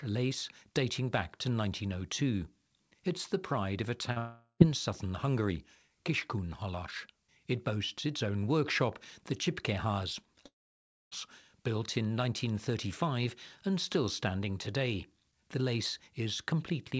lace dating back to 1902. It's the pride of a town in southern Hungary, Kiskunhalas. It boasts its own workshop, the Csipkeház, House, built in 1935 and still standing today. The lace is completely